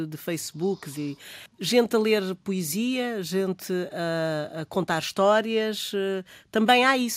de e gente a ler poesia, gente a, a contar histórias, também há isso,